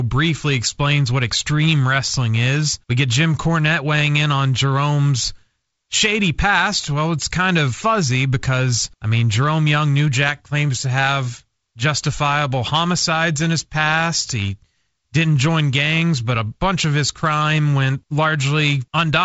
briefly explains what extreme wrestling is. We get Jim Cornette weighing in on Jerome's shady past. Well, it's kind of fuzzy because, I mean, Jerome Young New Jack claims to have justifiable homicides in his past. He didn't join gangs, but a bunch of his crime went largely